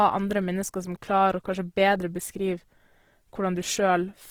andre mennesker som klarer å kanskje bedre beskrive hvordan du sjøl